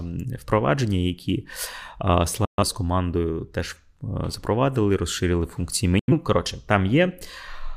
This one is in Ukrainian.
впровадження, які Слава з командою теж Е, запровадили, розширили функції меню. Коротше, там є